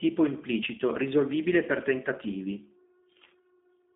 tipo implicito, risolvibile per tentativi.